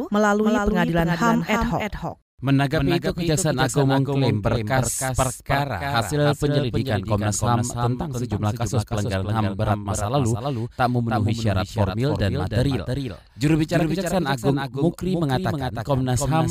melalui pengadilan HAM ad hoc. Menanggapi itu, Kejaksaan Agung mengklaim berkas perkara hasil penyelidikan Komnas HAM tentang sejumlah kasus pelanggaran HAM berat masa lalu tak memenuhi syarat formil dan material. Juru bicara Kejaksaan Agung Mukri mengatakan Komnas